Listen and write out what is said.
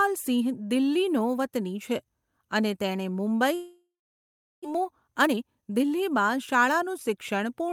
સિંહ દિલ્હીનો વતની છે, અને તેણે મુંબઈ, જમ્મુ, અને દિલ્હીમાં શાળાનું શિક્ષણ પૂર્ણ